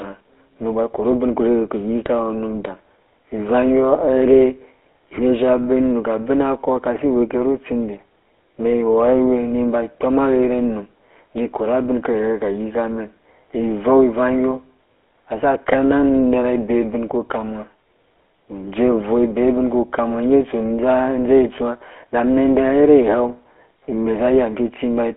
kuha nũ ba korhu bin kpi kai yika ngɔ ivang yɔ ire ihwesha bin nuku abin kɔ kasi weke ru tsindi meln woiwe nĩbai kpɔm arherhu nũmnĩ korha abin akirkɛ kai yikamɛn ivoi ivang yɔ kasa kɛna nerha ibei bin ku kam ngã dze voi bei binkpi kawu ku kam ngɔ ngge tsu mĩ dza dzowe itsũwã da mĩ dẽ arherhu ighaw imesa yia mĩ ki tsĩ bai